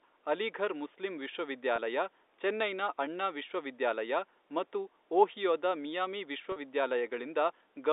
Aligarh Muslim ವಿಶ್ವವಿದ್ಯಾಲಯ, ಚೆನ್ನೈನ ಅಣ್ಣಾ ವಿಶ್ವವಿದ್ಯಾಲಯ ಮತ್ತು ಓಹಿಯೊದ ಮಿಯಾಮಿ ವಿಶ್ವವಿದ್ಯಾಲಯಗಳಿಂದ